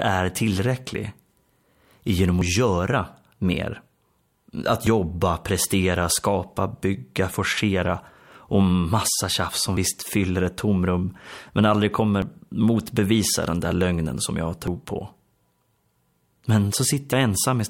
är tillräcklig är genom att göra mer. Att jobba, prestera, skapa, bygga, forcera och massa tjafs som visst fyller ett tomrum men aldrig kommer motbevisa den där lögnen som jag tror på. Men så sitter jag ensam